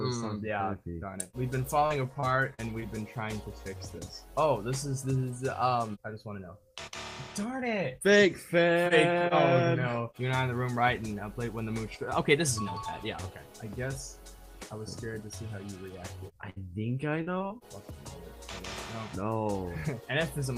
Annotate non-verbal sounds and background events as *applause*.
those mm, songs. Yeah, therapy. darn it. We've been falling apart, and we've been trying to fix this. Oh, this is this is um. I just want to know. Darn it! Fake fan. Fake. Oh no! You're not in the room, right? And I'll play when the moon. Okay, this is notepad. Yeah. Okay. I guess I was scared to see how you reacted. I think I know. No. NF *laughs* is a